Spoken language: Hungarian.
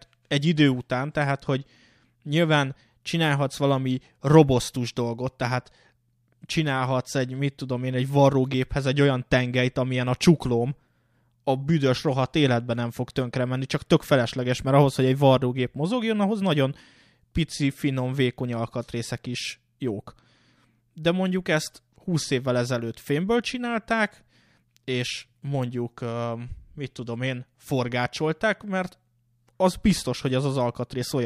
egy idő után, tehát hogy nyilván csinálhatsz valami robosztus dolgot, tehát csinálhatsz egy, mit tudom én, egy varrógéphez egy olyan tengelyt, amilyen a csuklóm, a büdös rohadt életben nem fog tönkre menni, csak tök felesleges, mert ahhoz, hogy egy varrógép mozogjon, ahhoz nagyon pici, finom, vékony alkatrészek is jók. De mondjuk ezt 20 évvel ezelőtt fémből csinálták, és mondjuk, mit tudom én, forgácsolták, mert az biztos, hogy az az alkatrész